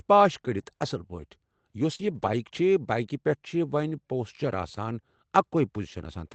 پاش کٔرِتھ اَصٕل پٲٹھۍ ۔ یُس یہِ بایک چھِ بایکہِ پٮ۪ٹھ چھِ ؤنۍ پوسچَر آسان اَکٕے پُزِشَن آسان